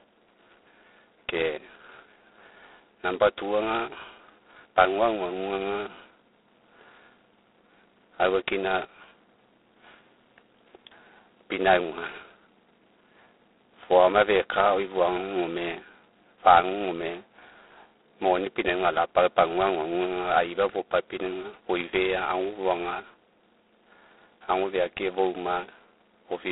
Ke auga pagua aguaguga, aufakina pinauga, foama feka, oifoafu, gome gome, moni pinauga alapa'aua, pagua aguagu ga, aifa fopapinauga, foifea, ago foaga, ago feake fauma